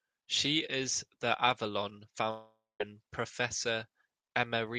She is the Avalon Foundation Professor Emerita.